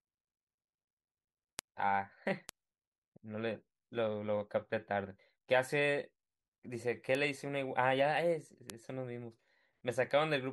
Ah. No le, lo, lo capté tarde. ¿Qué hace? Dice, ¿qué le hice una igual? Ah, ya eh, es, es- son los mismos. Me sacaron del